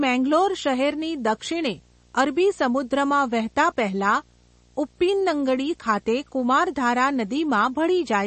મેંગલોર શહેરની દક્ષિણે અરબી સમુદ્રમાં વહેતા પહેલા ઉપ્પીનંગડી ખાતે કુમારધારા નદીમાં ભળી જાય